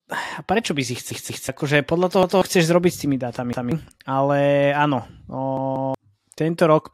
prečo by si chcel? Však akože podľa toho, čo chceš zrobiť s tými dátami, hej? Ale áno, no, tento rok